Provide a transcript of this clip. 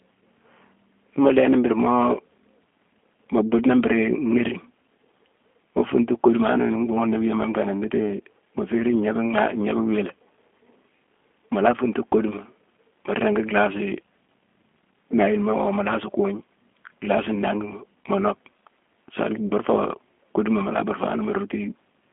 Ni mu lééni moo bhuna mbhuuri nnéérine, mu funtu koduma hani mbhuughune ni wima nfé nditi mu féérine ngnébe-nar-ngnébe wii lé, mu la funtu koduma mu ringi lhasi nayilema oo mu lasi kugna, lhasi nnangima, mu nock, saa bhur fo koduma mu la bur fo; hani mu rootu